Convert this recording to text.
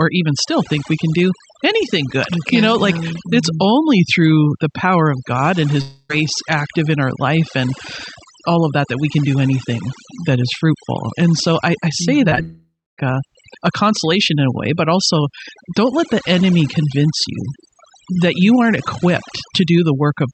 or even still think we can do anything good. You know, like no. mm-hmm. it's only through the power of God and His grace active in our life and all of that that we can do anything that is fruitful and so i, I say mm-hmm. that a, a consolation in a way but also don't let the enemy convince you that mm-hmm. you aren't equipped to do the work of